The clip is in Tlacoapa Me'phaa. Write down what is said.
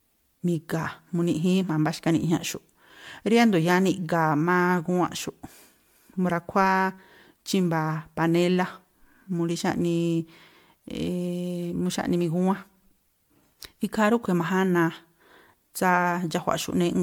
mi̱ga̱a̱, mu̱niꞌjíín jma̱a mbá xkaniꞌjñaꞌxu̱ꞌ, riándo̱ yáá niꞌga̱a̱ má gúwánꞌxu̱ꞌ, mu̱ra̱khuáá chímba̱a̱ panélá, mu rí xániii mu xáꞌni migúwán, ikhaa rúꞌkhui̱ ma̱jánaa tsáá dxájuaꞌxu̱ꞌ jnéꞌngo̱o̱,